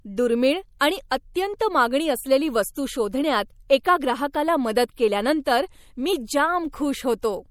दुर्मिळ आणि अत्यंत मागणी असलेली वस्तू शोधण्यात एका ग्राहकाला मदत केल्यानंतर मी जाम खुश होतो.